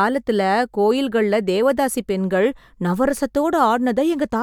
காலத்துல கோயில்களில் தேவதாசிப் பெண்கள் நவரசத்தோட ஆடுனதை எங்க